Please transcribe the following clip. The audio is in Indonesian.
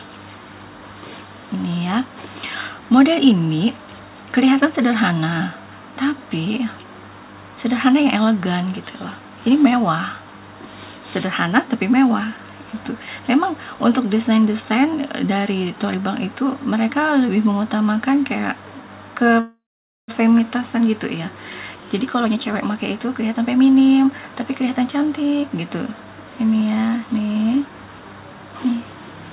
ini ya model ini kelihatan sederhana tapi sederhana yang elegan gitu loh ini mewah sederhana tapi mewah itu memang untuk desain desain dari Tory Bang itu mereka lebih mengutamakan kayak kefeminimitasan gitu ya jadi kalau cewek make itu kelihatan feminim tapi kelihatan cantik gitu ini ya nih nih